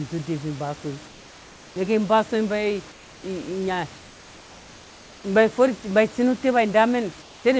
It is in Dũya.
udii bvui ba soi mɛn ki mba soi mba inya mba fɔr tsi mba tsĩ nu utepa damen sei da